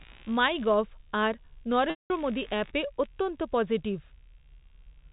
MyGov আর নরেন্দ্রমোদী অ্যাপে অত্যন্ত positive